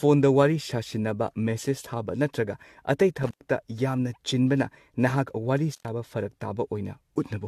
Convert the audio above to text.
ꯐꯣꯟꯗ ꯋꯥꯔꯤ ꯁꯥꯁꯤꯟꯅꯕ, ꯃꯦꯁꯦꯖ ꯊꯥꯕ ꯅꯠꯇ꯭ꯔꯒ ꯑꯇꯩ ꯊꯕꯛꯇ ꯌꯥꯝꯅ ꯆꯤꯟꯕꯅ ꯅꯍꯥꯛ ꯋꯥꯔꯤ ꯁꯥꯕ ꯐꯔꯛ ꯇꯥꯕ ꯑꯣꯏꯅ ꯎꯠꯅꯕ